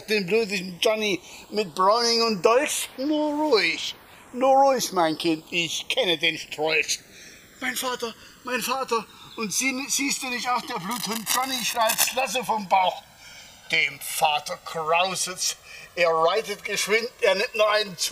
den blutigen Johnny mit Browning und Dolch? Nur ruhig, nur ruhig, mein Kind, ich kenne den Strolch. Mein Vater, mein Vater, und sie, siehst du nicht, auch, der Bluthund Johnny schneid's Slasse vom Bauch. Dem Vater krauset's. Er reitet geschwind, er nimmt nur einen